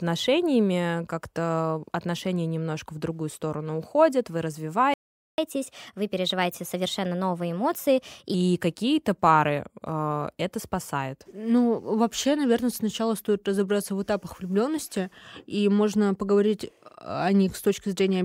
отношениями, как-то отношения немножко в другую сторону уходят, вы развиваетесь, вы переживаете совершенно новые эмоции, и какие-то пары э, это спасает. Ну, вообще, наверное, сначала стоит разобраться в этапах влюбленности, и можно поговорить о них с точки зрения зрения